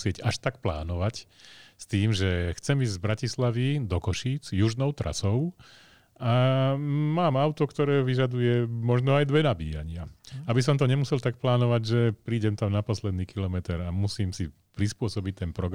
musieť až tak plánovať s tým, že chcem ísť z Bratislavy do Košíc južnou trasou a mám auto, ktoré vyžaduje možno aj dve nabíjania. Mhm. Aby som to nemusel tak plánovať, že prídem tam na posledný kilometr a musím si prispôsobiť ten